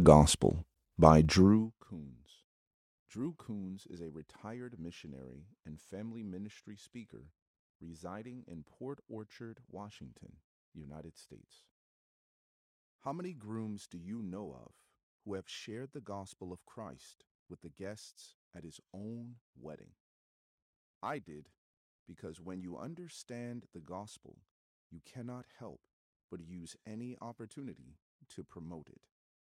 Gospel by Drew Coons. Drew Coons is a retired missionary and family ministry speaker residing in Port Orchard, Washington, United States. How many grooms do you know of who have shared the gospel of Christ with the guests at his own wedding? I did, because when you understand the gospel, you cannot help but use any opportunity to promote it.